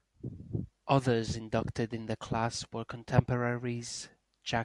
Others inducted in the class were contemporaries Jack